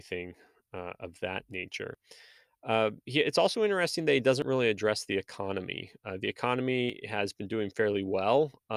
anything uh, of that nature. Uh, he, it's also interesting that he doesn't really address the economy. the economy has been doing fairly well